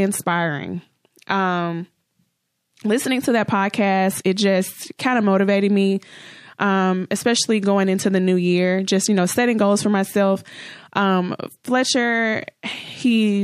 inspiring. Um, listening to that podcast, it just kind of motivated me um, especially going into the new year, just, you know, setting goals for myself. Um, Fletcher, he's,